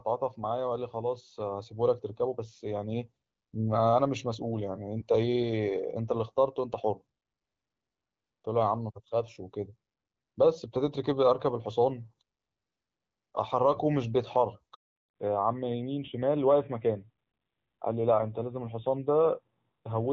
تعاطف معايا وقال لي خلاص هسيبه لك تركبه بس يعني ايه ما- انا مش مسؤول يعني انت ايه انت اللي اخترته انت حر قلت له يا عم ما تخافش وكده بس ابتديت اركب اركب الحصان احركه مش بيتحرك يا عم يمين شمال واقف مكانه قال لي لا انت لازم الحصان ده تهوشه